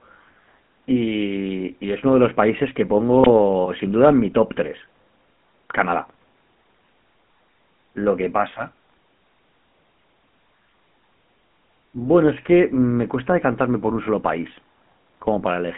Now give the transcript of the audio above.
y, y es uno de los países que pongo sin duda en mi top 3. Canadá. Lo que pasa... Bueno, es que me cuesta decantarme por un solo país, como para